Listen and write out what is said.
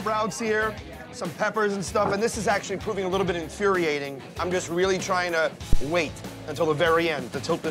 sprouts here some peppers and stuff, and this is actually proving a little bit infuriating. I'm just really trying to wait until the very end to tilt this